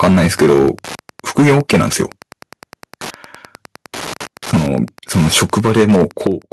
かんないですけど、副業 OK なんですよ。その、その職場でもう公、